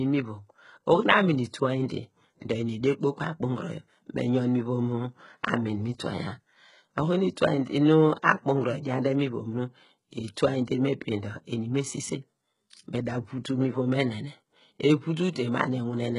mu ivom oho nu enun yor ituanyite dor eni ede kpo kpo akpunguro yor me yon mu ivom anun mu itainya, oho nu ituanyite nu akpunguro idiande mu ivom nu ituainyi de imipinyi dor eni me sise me da vutu mu ivom enene, evutu te ma nu iwin